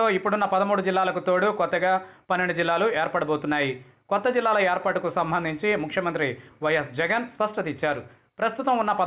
ఇప్పుడున్న పదమూడు జిల్లాలకు తోడు కొత్తగా పన్నెండు జిల్లాలు ఏర్పడబోతున్నాయి కొత్త జిల్లాల ఏర్పాటుకు సంబంధించి ముఖ్యమంత్రి వైఎస్ జగన్ స్పష్టత ఇచ్చారు ప్రస్తుతం ఉన్న